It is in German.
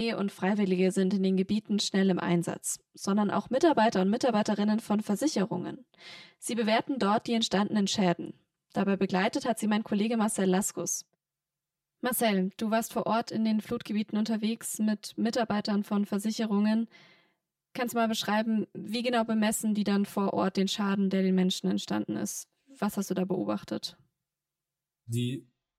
und Freiwillige sind in den Gebieten schnell im Einsatz, sondern auch Mitarbeiter und Mitarbeiterinnen von Versicherungen. Sie bewerten dort die entstandenen Schäden. Dabei begleitet hat sie mein Kollege Marcel Laskus. Marcel, du warst vor Ort in den Flutgebieten unterwegs mit Mitarbeitern von Versicherungen. Kannst du mal beschreiben, wie genau bemessen die dann vor Ort den Schaden, der den Menschen entstanden ist? Was hast du da beobachtet? Die